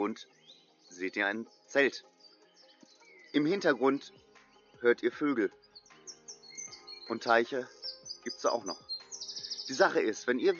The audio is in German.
seht ihr ein Zelt. Im Hintergrund hört ihr Vögel. Und Teiche gibt's da auch noch. Die Sache ist, wenn ihr